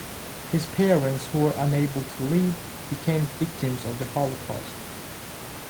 His parents, who were unable to leave, became victims of the Holocaust.